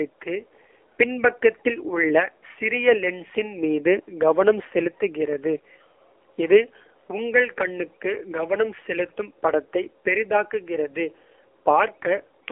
பின்பக்கத்தில் உள்ள சிறிய லென்ஸின் மீது கவனம். செலுத்துகிறது இது உங்கள் கண்ணுக்கு கவனம். செலுத்தும் படத்தை பெரிதாக்குகிறது பார்க்க.